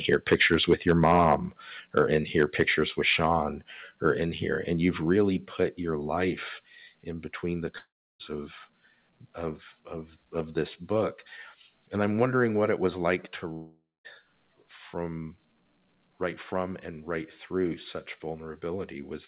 here, pictures with your mom are in here, pictures with Sean are in here. And you've really put your life in between the covers of of of of this book. And I'm wondering what it was like to from right from and right through such vulnerability was